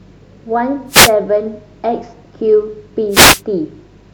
one seven X Q P T